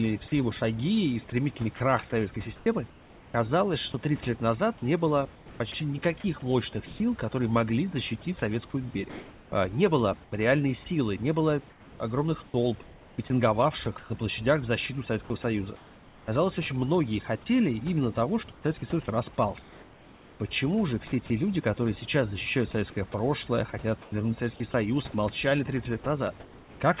все его шаги и стремительный крах советской системы, казалось, что 30 лет назад не было почти никаких мощных сил, которые могли защитить Советскую империю. А, не было реальной силы, не было огромных толп, митинговавших на площадях в защиту Советского Союза. Казалось, очень многие хотели именно того, чтобы Советский Союз распался. Почему же все те люди, которые сейчас защищают советское прошлое, хотят вернуть Советский Союз, молчали 30 лет назад? И как